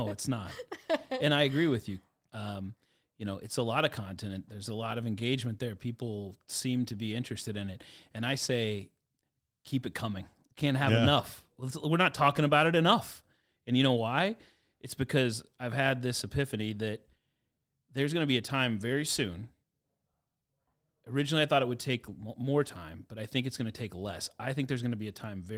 it's not. And I agree with you. Um, you know, it's a lot of content. There's a lot of engagement there. People seem to be interested in it, and I say, keep it coming can't have yeah. enough. We're not talking about it enough. And you know why? It's because I've had this epiphany that there's going to be a time very soon. Originally, I thought it would take more time, but I think it's going to take less. I think there's going to be a time very